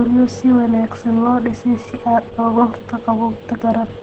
guryo si wanaagsan loo dhisay si aad uga hortagto qabow daran.